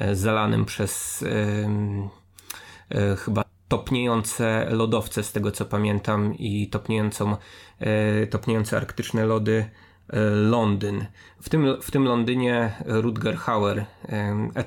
e, zalanym przez chyba topniejące lodowce, z tego co pamiętam, i topniejącą, topniejące arktyczne lody Londyn. W tym, w tym Londynie Rutger Hauer,